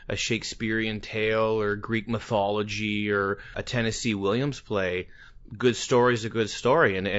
a Shakespearean tale or Greek mythology or a Tennessee Williams play good story is a good story and, and